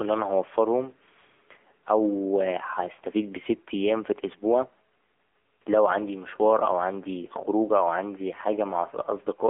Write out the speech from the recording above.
اللي أنا هوفرهم أو هستفيد بست أيام في الأسبوع لو عندي مشوار أو عندي خروجة أو عندي حاجة مع أصدقائي